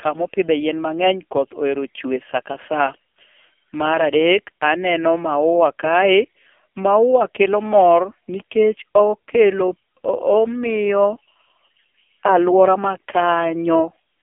Kamopidhe yien mang'eny koth ohero chwe saka sa. Mar adek, aneno maua kae. Maua kelo mor nikech okelo omiyo aluora ma kanyo